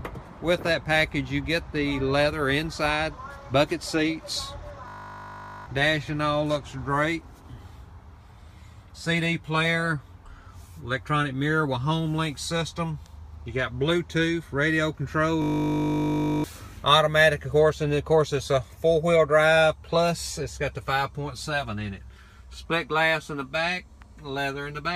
with that package, you get the leather inside, bucket seats, dash and all looks great. CD player, electronic mirror with home link system. You got Bluetooth, radio controls Automatic, of course, and of course it's a four-wheel drive plus it's got the 5.7 in it. Split glass in the back, leather in the back